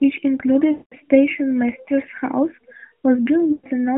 which included Stationmaster's house was built the